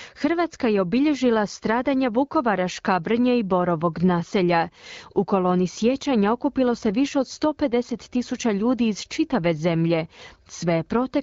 Hrvatska je obilježila stradanja Vukovara, Škabrnje i Borovog naselja. U koloni sjećanja okupilo se više od 150 tisuća ljudi iz čitave zemlje. Sve je proteklo